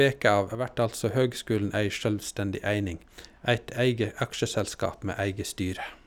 veke av vert altså høgskulen ei sjølvstendig eining, eit eige aksjeselskap med eige styre.